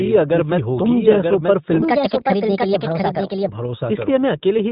बेवकूफी होगी अगर मैं तुम जैसों पर फ़िल्म का टिकट खरीदने के लिए भरोसा करूं, इसलिए मैं अकेले ही